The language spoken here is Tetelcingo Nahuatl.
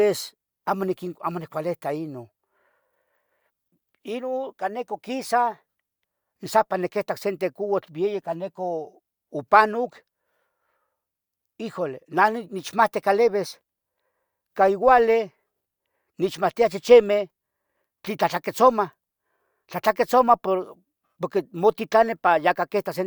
alivis, amo niquin, amo nicualita inun, inun ca neco quisah, insahpa nequetac. sente couatl viyac ca neco, upanoc, ijole nah nich- nichamtih. alivis ca iuali, nichmahtiah chcihimeh quitlahtlaquetzomah,. tlahtlquetzoma, por pohque, motitlane pa ya ca quitas